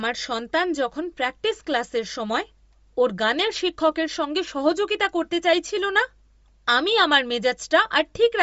আমার সন্তান যখন প্র্যাকটিস ক্লাসের সময় ওর গানের শিক্ষকের সঙ্গে সহযোগিতা করতে চাইছিল না আমি আমার মেজাজটা আর ঠিক